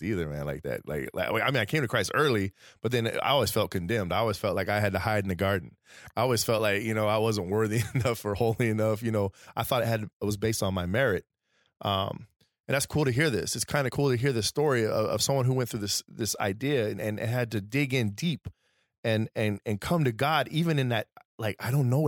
either, man, like that. Like, like, I mean, I came to Christ early, but then I always felt condemned. I always felt like I had to hide in the garden. I always felt like, you know, I wasn't worthy enough or holy enough. You know, I thought it had it was based on my merit. Um, and that's cool to hear this. It's kind of cool to hear the story of, of, someone who went through this this idea and, and had to dig in deep and and and come to God even in that like I don't know